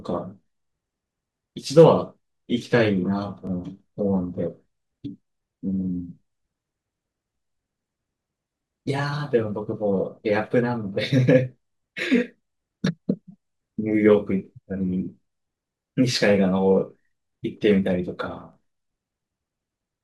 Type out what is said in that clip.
か、一度は行きたいなと思うんで、うん。いやー、でも僕もエアプなんで ニューヨーク行ったり、西海岸の方行ってみたりとか、